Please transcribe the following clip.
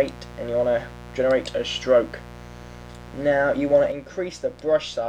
and you want to generate a stroke. Now you want to increase the brush